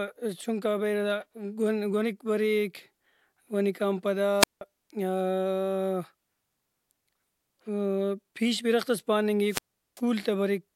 چُنکا بریرہ گؤن گؤنک بریک گؤنک آن پدا پیش بھی رخت ئس پاننگک کول تہ بریک